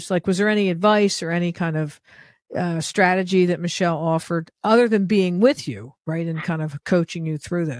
like was there any advice or any kind of uh, strategy that Michelle offered other than being with you right and kind of coaching you through